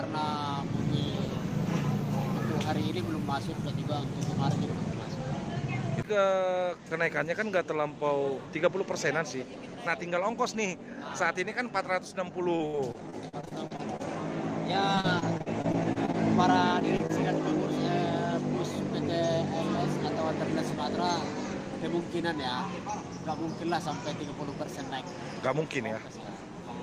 karena mungkin hari ini belum masuk dan juga untuk kemarin juga belum masuk. Ke kenaikannya kan nggak terlampau 30 persenan sih. Nah tinggal ongkos nih. Nah. Saat ini kan 460. 460. Ya para direksi dan pengurus eh, bus PT LS atau Alternas Sumatera kemungkinan ya nggak mungkin lah sampai 30 persen naik. Nggak mungkin ya. ya. Soalnya